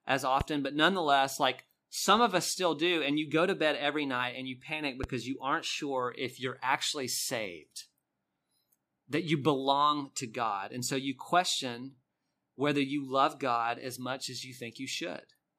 as often. But nonetheless, like some of us still do. And you go to bed every night and you panic because you aren't sure if you're actually saved that you belong to God. And so you question whether you love God as much as you think you should.